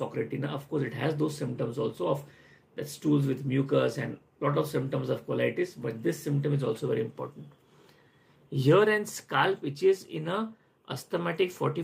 socotrina. Of course, it has those symptoms also of the stools with mucus and a lot of symptoms of colitis, but this symptom is also very important. Ear and scalp, which is in a asthmatic